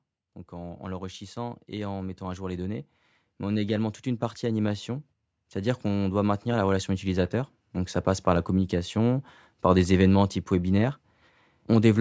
donc en, en l'enrichissant et en mettant à jour les données mais on a également toute une partie animation, c'est-à-dire qu'on doit maintenir la relation utilisateur. Donc ça passe par la communication, par des événements type webinaire. On développe